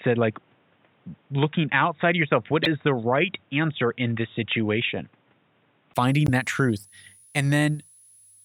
said, like looking outside yourself. What is the right answer in this situation? finding that truth, and then